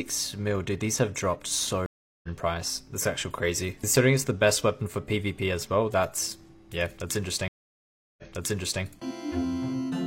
mil. Dude, these have dropped so in price. That's actually crazy. Considering it's the best weapon for PvP as well, that's, yeah, that's interesting.